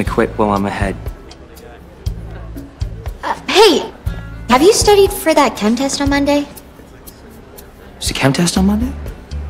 quit while I'm ahead. Uh, hey, have you studied for that chem test on Monday? Is the chem test on Monday?